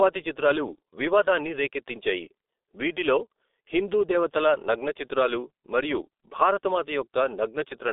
తరువాతి చిత్రాలు వివాదాన్ని రేకెత్తించాయి, వీటిలో హిందూ దేవతల నగ్న చిత్రాలు మరియు భరతమాత యొక్క నగ్న చిత్రణ